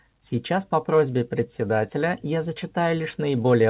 Сейчас по просьбе Председателя я зачитаю лишь наиболее